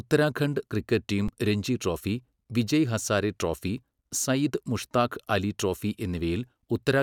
Uttarakhand cricket team Ranji trophy, Vijay Hazare trophy, Syed Mushtaq Ali trophy എന്നിവയിൽ